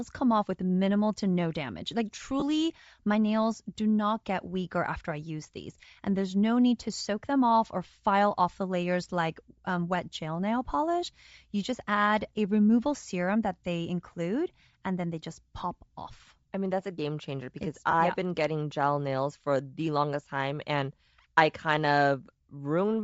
come off with minimal to no damage. Like, truly, my nails do not get weaker after I use these. And there's no need to soak them off or file off the layers like um, wet gel nail polish. You just add a removal serum that they include, and then they just pop off. I mean, that's a game changer because it's, I've yeah. been getting gel nails for the longest time. And I kind of ruined